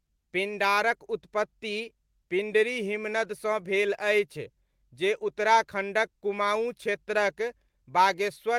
पिण्डारक उत्पत्ति पिण्डरी हिमनदसँ भेल अछि जे उत्तराखण्डक कुमाऊँ क्षेत्रक बागेश्वर